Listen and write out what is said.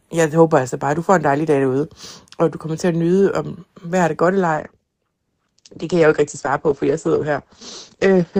Jeg håber altså bare, at du får en dejlig dag derude, og du kommer til at nyde, om hvad er det godt eller ej. Det kan jeg jo ikke rigtig svare på, for jeg sidder jo her. Øh,